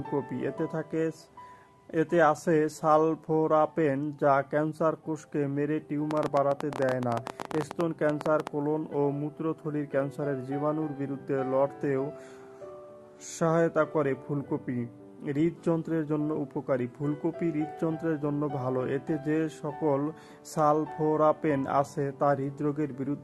ফুলকপি এতে থাকে এতে আছে সালফোরাপেন যা ক্যান্সার কোষকে মেরে টিউমার বাড়াতে দেয় না স্তন ক্যান্সার কোলন ও মূত্রথলির ক্যান্সারের জীবাণুর বিরুদ্ধে লড়তেও সহায়তা করে ফুলকপি হৃদযন্ত্রের জন্য উপকারী ফুলকপি হৃদযন্ত্রের জন্য ভালো এতে যে সকল সালফোরাপেন আছে তা হৃদরোগের বিরুদ্ধে